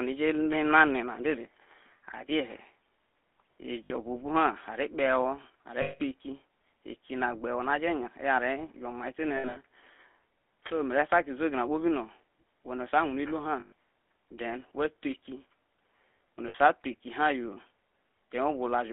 no a aje ne dede are̱ he, ejo buobu ha are̱ kpo̱ e̱wo̱ gbe eki, eki na gbe ewo no aje nya o ye aro yo omai te ehe na so mere ta ke izoge na kpobi no welno ota wune iluo ha then we thuo eki, ono ota thu eki ha yo the ogwolo oware